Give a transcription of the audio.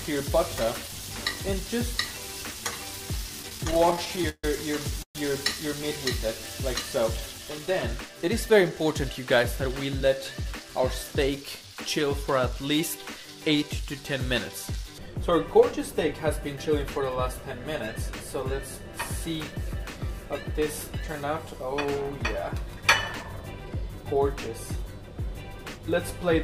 to your butter and just wash your, your, your, your meat with it like so. And then it is very important you guys that we let our steak chill for at least 8 to 10 minutes. So our gorgeous steak has been chilling for the last 10 minutes. So let's see how this turned out. Oh yeah, gorgeous let's plate